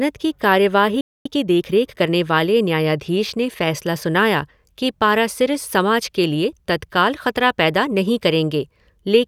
की कार्यवाही की देखरेख करने वाले न्यायाधीश ने फ़ैसला सुनाया कि पारासिरिस समाज के लिए तत्काल ख़तरा पैदा नहीं करेंगे, लेकिन